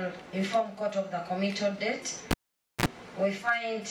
inform court of the committal date. We find